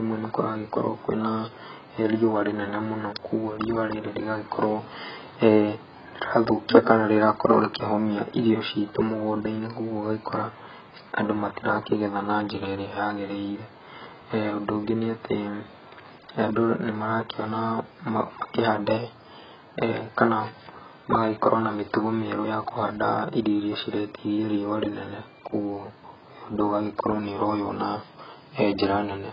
rĩmwe nĩ kũragĩkorwo kwĩna riũa rĩnene mũno kogũo riũa rĩrĩ rĩgagĩkorwo rĩrathũkia kana rĩrakorwo rĩkĩhomia irio citũ mũgũnda-inĩ kogũo ũgagĩkora andũ matirakigetha na njĩra ĩrĩa yagĩrĩire, ũndũ ũngĩ nĩ atĩ andũ nĩ marakĩona makĩhande kana magagĩkorwo na mĩtugo mĩerũya kũhanda irio irĩa ciretiria riũa rĩnene kogũo ũndũ ũyũ ũgakorwo nĩ ũroywo na njĩra nene.